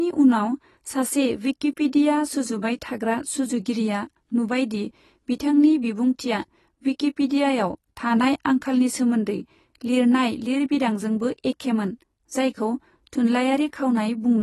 उनाव, सासे विकिपीडिया सुजुबाय थाग्रा सुजुगिरिया नुबाय दि बिथांनि बिबुंथिया विकिपीडियाव थानाय आंखालनि सोमोन्दै लिरनाय लिरबिदांजोंबो एखेमोन, जायखौ थुनलायारि खावनाय बुंनो